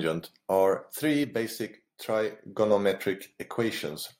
tangent are three basic trigonometric equations